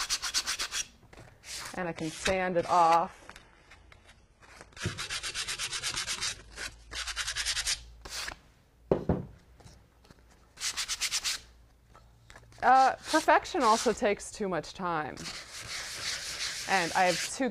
it. And I can sand it off. Uh, perfection also takes too much time. And I have two